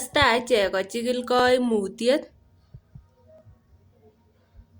ichek kochigiil kaimutyiet